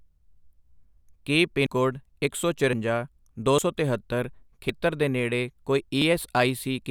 ਕੀ pincode ਇਕ ਸੌ ਚਰੰਜਾਂ, ਦੋ ਸੌ ਤਿਹੱਤਰ ਖੇਤਰ ਦੇ ਨੇੜੇ ਕੋਈ ਈ ਐੱਸ ਆਈ ਸੀ